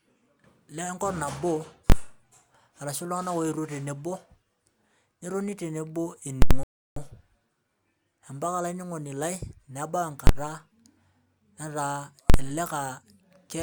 lenkop nabo ashu ltunganak oetuo tenebo netoni tenwbo eningo ebaki neeta